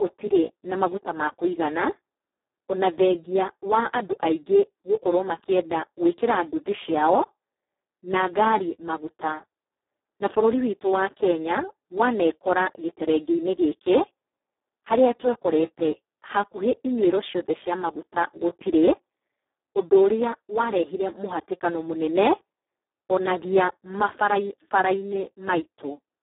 gũtirĩ na maguta ma kũigana, o na thengia wa andũ aingĩ gũkorwo makĩenda gwĩkĩra nduthi ciao, na ngari maguta. Na bũrũri witũ wa Kenya, wanekora gĩterengeinĩ gĩkĩ harĩa twekorete hakuhĩ inyuĩro ciothe cia maguta gũtirĩ, ũndũ ũrĩa warehire mũhatĩkano mũnene, o na nginyagia mabarabara-inĩ maitũ.